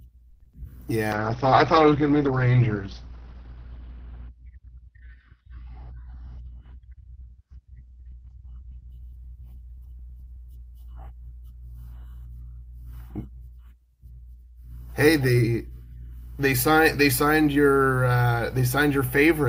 yeah, I thought I thought it was going to be the Rangers. Hey, they They signed. They signed your. Uh, they signed your favorite.